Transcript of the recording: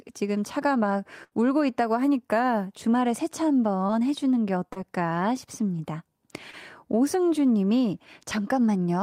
지금 차가 막 울고 있다고 하니까 주말에 세차 한번 해주는 게 어떨까 싶습니다. 오승준 님이 잠깐만요.